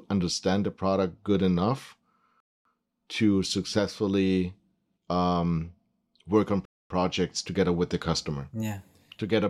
understand the product good enough to successfully um, work on projects together with the customer. Yeah to get a